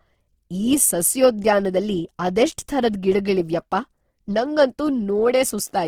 ಈ ಸಸ್ಯೋದ್ಯಾನ್ದಲ್ಲಿ ಅದೆಷ್ಟ್ ಥರದ್‌ ಗಿಡಗಳಿವ್ಯಪ್ಪಾ, ನಂಗಂತೂ ನೋಡೇ ಸುಸ್ತಾಯ್ತು!